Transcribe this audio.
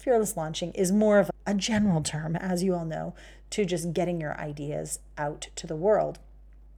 fearless launching is more of a general term as you all know to just getting your ideas out to the world